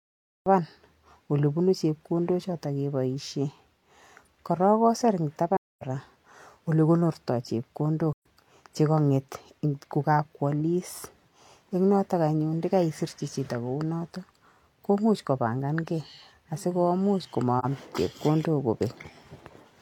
taban olebunu chepkondochoto keboisie, korok kosir eng taban kora olekonortoi chepkondok che konget ko kakwalis, eng notok anyun ndekaisirchi chito kou notok, komuch kopangangei asikomuch komaam chepkondok kobek.